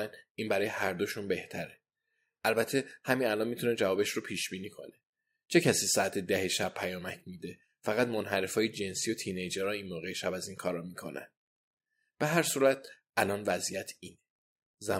این برای هر دوشون بهتره البته همین الان میتونه جوابش رو پیش کنه چه کسی ساعت ده شب پیامک میده فقط منحرفای جنسی و تینیجرها این موقع شب از این کارا میکنن به هر صورت الان وضعیت این. زمان